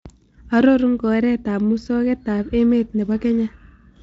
Arorun kooretap musogetap emet nebo kenya